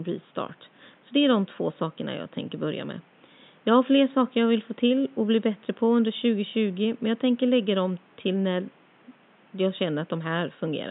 restart. Så det är de två sakerna jag tänker börja med. Jag har fler saker jag vill få till och bli bättre på under 2020 men jag tänker lägga dem till när jag känner att de här fungerar.